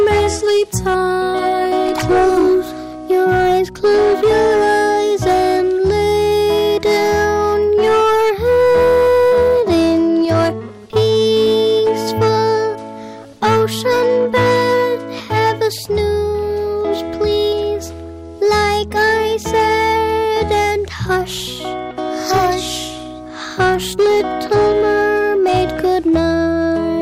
ocean bed. Have a snooze, please. Like I said, and hush, hush, hush, little mermaid, good night.